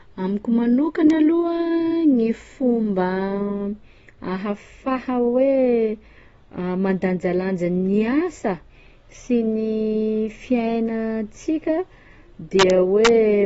Amiko manokany aloha gny fomba ahafaha hoe a- mandanjalanja ny asa sy ny fiainatsika dia hoe